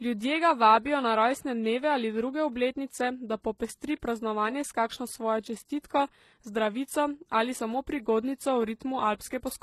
Ljudje ga vabijo na rojstne dneve ali druge obletnice, da popestri praznovanje s kakšno svojo čestitko, zdravico ali samo prigodnico v ritmu alpske